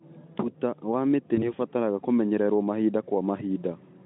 Tuta wa mĩtĩ ũbataraga kũmenyererwo mahinda kwa mahinda.